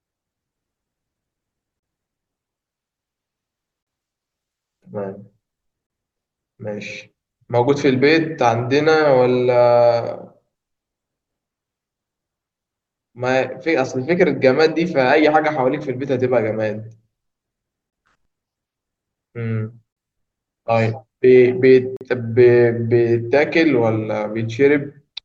تمام ماشي موجود في البيت عندنا ولا ما في أصل فكرة جماد دي فأي حاجة حواليك في البيت هتبقى جماد مم. طيب بي... بيت... بي... بيتاكل ولا بيتشرب